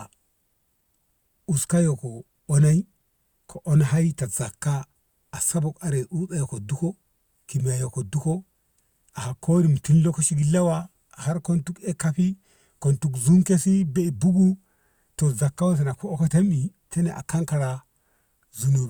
kayyo yoko onai hai ta zakka a rai tsutsa ko dukon a kori tin lokaci lawa har kom ti a kafi komtizai si be e bugu to zakka tene a kan kan kara zunuba